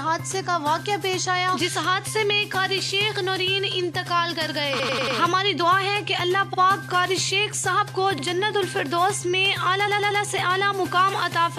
हादसे का वाक्य पेश आया जिस हादसे में कारी शेख नौरीन इंतकाल कर गए हमारी दुआ है कि अल्लाह पाक कारी शेख साहब को जन्नत उलफरदोस में आला से आला मुकाम अता